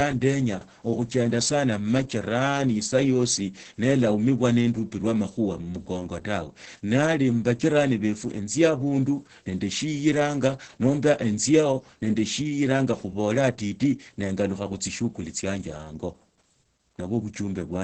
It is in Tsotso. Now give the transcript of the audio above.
ndenyi okhuchenda sana mujirani esaa yasi naelaumibwa nendupirwa amakhuba mmukongu tawe nali maajirani barwe enjie abundu nende shiiranga nomba enzieo nende shiiranya khubolekho atiti neengalukha khutsishughuli tsianje ango.